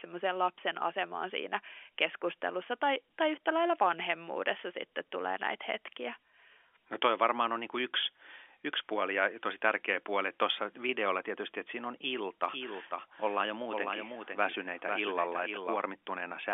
semmoiseen lapsen asemaan siinä keskustelussa tai, tai yhtä lailla vanhemmuudessa sitten tulee näitä hetkiä? No toi varmaan on niin kuin yksi yksi puoli ja tosi tärkeä puoli. Tuossa videolla tietysti, että siinä on ilta. Ollaan jo muutenkin väsyneitä illalla, että kuormittuneena